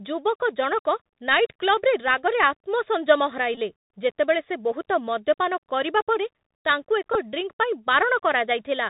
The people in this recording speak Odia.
ଯୁବକ ଜଣକ ନାଇଟ୍ କ୍ଲବ୍‌ରେ ରାଗରେ ଆତ୍ମସଂଯମ ହରାଇଲେ ଯେତେବେଳେ ସେ ବହୁତ ମଦ୍ୟପାନ କରିବା ପରେ ତାଙ୍କୁ ଏକ ଡ୍ରିଙ୍କ୍ ପାଇଁ ବାରଣ କରାଯାଇଥିଲା